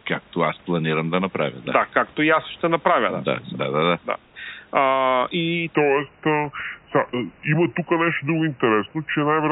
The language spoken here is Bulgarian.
Както аз планирам да направя, да. Да, както и аз ще направя. Да, да, да. да, да. да. А, и т.е. има тук нещо друго интересно, че най-вероятно